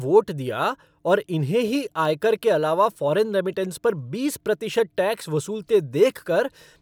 vote दिया और इन्हें ही आयकर के अलावा फ़ॉरेन रेमिटेंस पर बीस प्रतिशत टैक्स वसूलते देखकर